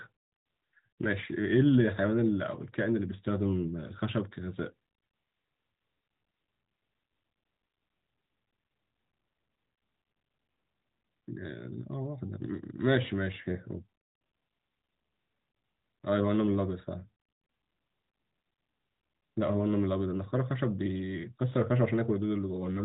ماشي ايه الحيوان اللي او الكائن اللي بيستخدم الخشب كغذاء؟ آه، لا واحدة م- ماشي ماشي هي هو ايوه النمل الابيض فعلا لا هو النمل الابيض النخاع الخشب بيكسر الخشب عشان ياكل الدود اللي جوه انما